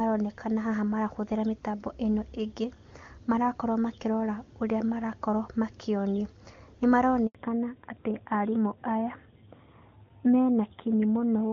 maronekana haha marahũthĩra mĩtambo ĩno ingĩ marakorwo makĩrora ũrĩa marakorwo makĩonio nĩ maronekana atĩ arimũ aya mena kinyi mũno